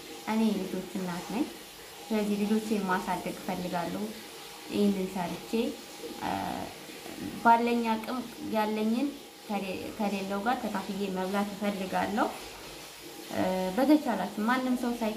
እኔ የልጆች እናት ነኝ። ስለዚህ ልጆቼ ማሳደግ እፈልጋለሁ። ይህንን ሰርቼ ባለኝ አቅም ያለኝን ከሌለው ጋር ተካፍዬ መብላት እፈልጋለሁ። በተቻላችሁ ማንም ሰው